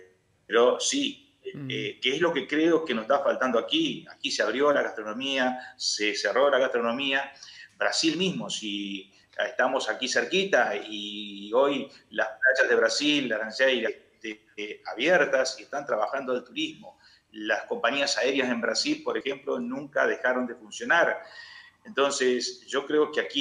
pero sí, mm. eh, que es lo que creo que nos está faltando aquí. Aquí se abrió la gastronomía, se cerró la gastronomía. Brasil mismo, si estamos aquí cerquita y hoy las playas de Brasil, las de eh, eh, abiertas y están trabajando el turismo. Las compañías aéreas en Brasil, por ejemplo, nunca dejaron de funcionar. Entonces, yo creo que aquí